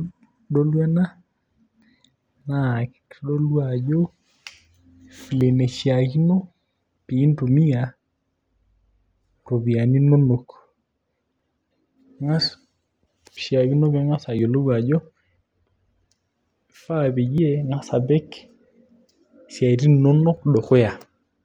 naitodolu ena, naa kitodolu ajo file enishiakino piintumia iropiyiani inonok ing'as, kishiakino piing'as ayiolou ajo kifaa peyie ing'as apik isiaitin inonok dukuya